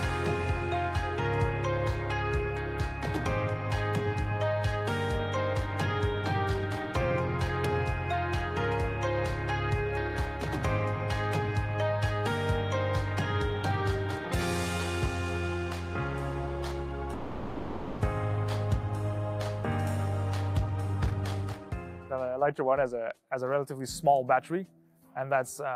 Lightyear One has a, has a relatively small battery, and that's uh,